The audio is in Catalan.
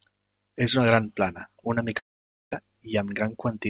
És una gran plana, una mica i amb gran quantitat